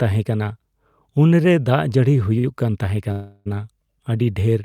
ᱛᱟᱦᱮᱸ ᱠᱟᱱᱟ, ᱩᱱᱨᱮ ᱫᱟᱜ ᱡᱟᱹᱲᱤ ᱦᱩᱭᱩᱜ ᱠᱟᱱ ᱛᱟᱦᱮᱸ ᱠᱟᱱᱟ, ᱟᱹᱰᱤ ᱰᱷᱮᱨ